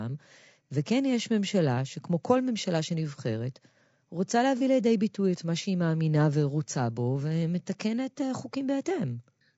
וכן יש ממשלה שכמו כל ממשלה שנבחרת, רוצה להביא לידי ביטוי את מה שהיא מאמינה ורוצה בו, ומתקנת אה, חוקים בהתאם.